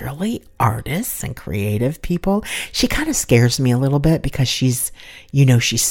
artists and creative people. She kind of scares me a little bit because she's, you know, she's so